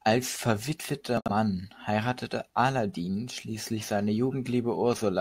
Als verwitweter Mann heiratete Aladin schließlich seine Jugendliebe Ursula.